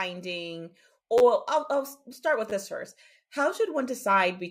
finding or I'll, I'll start with this first how should one decide